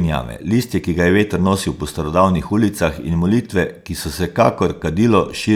in jame, listje, ki ga je veter nosil po starodavnih ulicah, in molitve, ki so se kakor kadilo